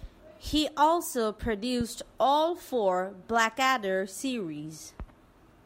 He also produced all four "Blackadder" series.